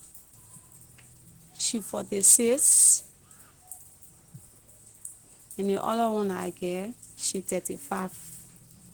she forty- six and ley other one la I get she thirty- five